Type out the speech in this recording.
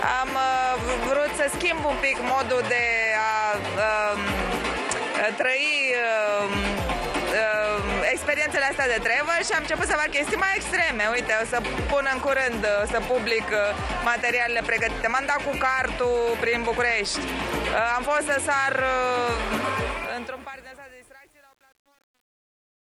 am uh, vrut să schimb un pic modul de a, a, um, a trăi a, um, a, uh, experiențele astea de travel și am început să fac chestii mai extreme. Uite, o să pun în curând, o să public uh, materialele pregătite. M-am dat cu cartul prin București. Uh, am fost să sar uh, într-un parc de de distracții la o platformă înaltă